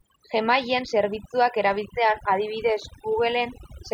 Gmail-en zerbitzuak erabiltzean, adibidez, Google-en